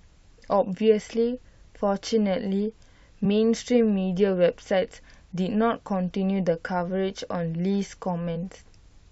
obviously fortunately mainstream media websites did not continue the coverage on Lee's comments